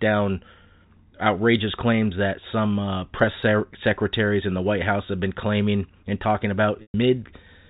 down outrageous claims that some uh, press secretaries in the White House have been claiming and talking about mid